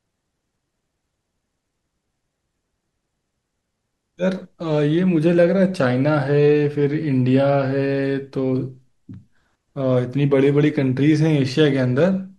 यार अ, ये मुझे लग रहा है चाइना है फिर इंडिया है तो अ, इतनी बड़ी बड़ी कंट्रीज हैं एशिया के अंदर